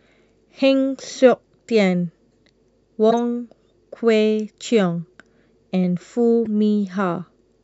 Heng Siok Tian Wong Kwei Cheong and Foo Mee Har